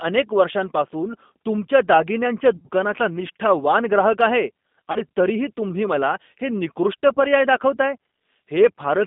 अनेक वर्षांपासून तुमच्या दागिन्यांच्या दुकानाचा निष्ठावान ग्राहक आहे आणि तरीही तुम्ही मला हे निकृष्ट पर्याय दाखवताय? हे फारच